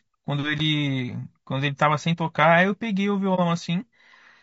quando ele quando ele tava sem tocar, aí eu peguei o violão assim